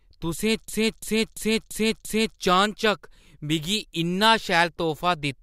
तुसें चानचक्क मिगी इन्ना शैल तोह्फा दित्ता